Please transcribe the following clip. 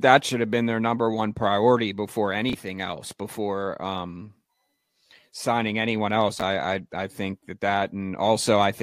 that should have been their number one priority before anything else, before um, signing anyone else. I, I, I think that that, and also I